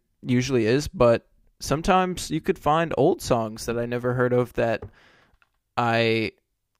usually is. But sometimes you could find old songs that I never heard of that I